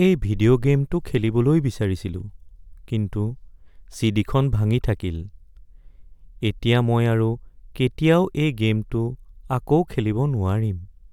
এই ভিডিঅ' গে'মটো খেলিবলৈ বিচাৰিছিলোঁ কিন্তু চি.ডি. খন ভাঙি থাকিল। এতিয়া মই আৰু কেতিয়াও এই গে'মটো আকৌ খেলিব নোৱাৰিম।